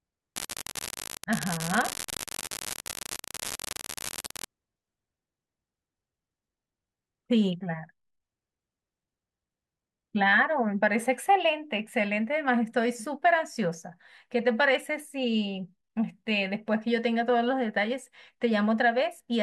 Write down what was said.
Ajá. Sí, claro. Claro, me parece excelente, excelente. Además, estoy súper ansiosa. ¿Qué te parece si este, después que yo tenga todos los detalles, te llamo otra vez y